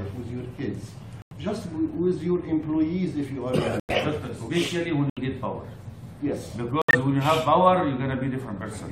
with your kids just with your employees if you are a Especially when get power. Yes. Because when you have power, you're going to be a different person.